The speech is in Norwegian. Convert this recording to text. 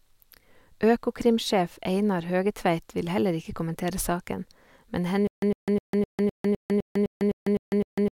Økokrim-sjef Einar Høgetveit vil heller ikke kommentere saken, men henviser